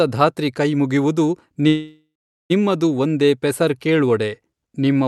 ಧಾತ್ರಿ ಕೈಯ್ಮುಗಿವುದು ನಿಮ್ಮದು ಒಂದೆ ಪೆಸರ್ ಕೇಳ್ವೊಡೆ